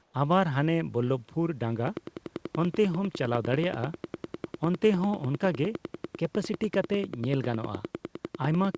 ᱟᱵᱟᱨ ᱦᱟᱱᱮ ᱵᱚᱞᱞᱚᱵᱷᱯᱩᱨ ᱰᱟᱸᱜᱟ ᱚᱱᱛᱮ ᱦᱚᱸᱢ ᱪᱟᱞᱟᱣ ᱫᱟᱲᱮᱭᱟᱜᱼᱟ ᱾ ᱚᱱᱛᱮ ᱦᱚᱸ ᱚᱱᱠᱟ ᱜᱮ ᱠᱮᱯᱟᱥᱤᱴᱤ ᱠᱟᱛᱮ ᱧᱮᱞ ᱜᱟᱱᱚᱜᱼᱟ ᱾ ᱟᱭᱢᱟ ᱠᱤᱪᱷᱩ,